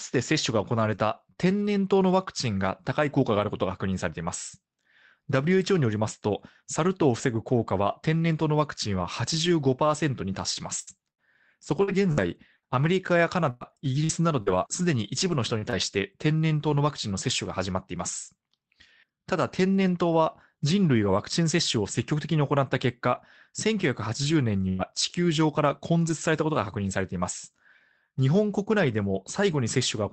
つて接種が行われた天然痘のワクチンが高い効果があることが確認されています。WHO によりますと、サル痘を防ぐ効果は天然痘のワクチンは85%に達します。そこで現在、アメリカやカナダ、イギリスなどではすでに一部の人に対して天然痘のワクチンの接種が始まっています。ただ天然痘は人類がワクチン接種を積極的に行った結果、1980年には地球上から根絶されたことが確認されています。日本国内でも最後に接種が行